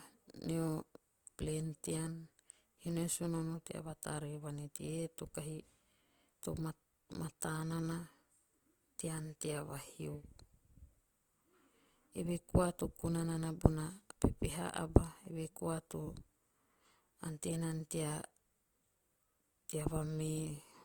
neo'plantean. hino e sunano tea vatare vuan e teie to mataa nana tea vahio. Eve koa to kona nana. eve koa to ante nana tea vame